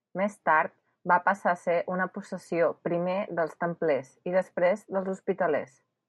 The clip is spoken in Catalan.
Més tard va passar a ser una possessió primer dels Templers i després dels hospitalers.